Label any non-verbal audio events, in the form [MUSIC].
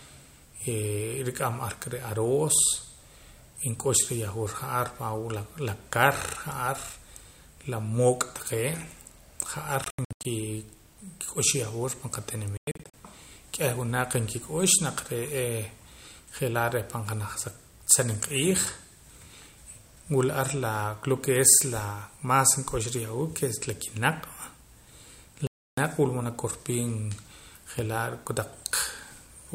[HESITATION] rik'am ar ka aroos nk'ux ra yahwur ja'ar va la kar ja'ar la mook' taqee' ja'ar nkik'ux yahwur pan qatinimiit k'eh winaq nkik'ux naq re'ee je'laa pan junaj sa nimq'iij wula ar laa lo ke es la maas nk'uxara yahwur lo ke es la kinaq' la kinaq' wila mood nakor piim je'laa ruu' kotaq